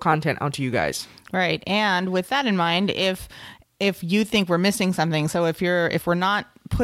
content out to you guys. Right. And with that in mind, if if you think we're missing something, so if you're if we're not putting